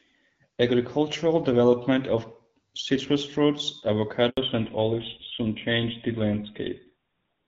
Agricultural development of citrus fruits, avocados and olives soon changed the landscape.